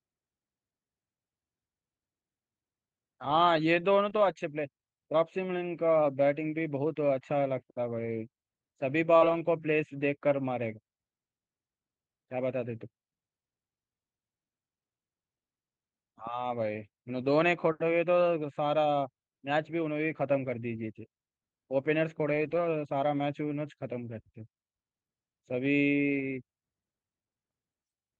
हाँ ये दोनों तो अच्छे प्लेयर रॉब लिन का बैटिंग भी बहुत अच्छा लगता है भाई सभी बॉलों को प्लेस देख कर मारेगा क्या बताते तुम हाँ भाई उन्होंने दोनों खोटे हुए तो सारा मैच भी उन्होंने ही खत्म कर दीजिए थे ओपनर्स खोटे हुए तो सारा मैच उन्होंने खत्म करते सभी